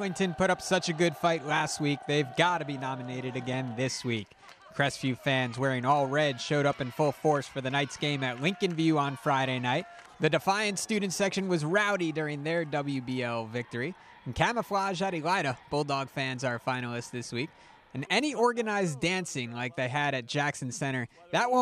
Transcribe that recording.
Arlington put up such a good fight last week. They've got to be nominated again this week. Crestview fans wearing all red showed up in full force for the Knights game at Lincolnview on Friday night. The Defiant student section was rowdy during their WBL victory. And Camouflage at Elida, Bulldog fans are finalists this week. And any organized dancing like they had at Jackson Center, that won't